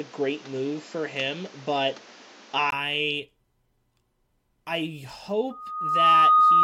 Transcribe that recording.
great move for him, but. I I hope that he's